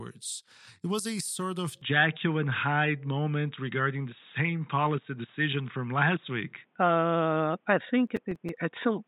words? It was a sort of Jekyll and Hyde moment regarding the same policy decision from last week. Uh, I think at some